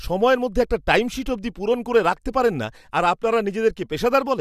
সময়ের মধ্যে একটা টাইমশীট অবধি পূরণ করে রাখতে পারেন না আর আপনারা নিজেদেরকে পেশাদার বলেন।